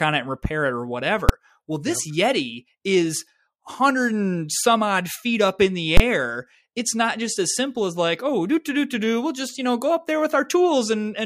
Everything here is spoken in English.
on it and repair it or whatever well this yep. yeti is 100 and some odd feet up in the air it's not just as simple as like, oh, do do do do do. We'll just you know go up there with our tools and